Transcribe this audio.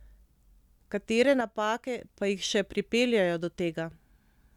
Katere napake pa jih še pripeljejo do tega?